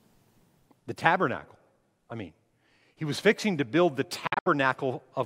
the tabernacle, I mean. He was fixing to build the tabernacle of